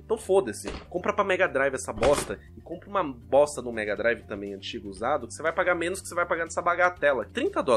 Então foda-se. Compra pra Mega Drive essa bosta e compra uma bosta do Mega Drive também antigo, usado, que você vai pagar menos que você vai pagar nessa bagatela. 30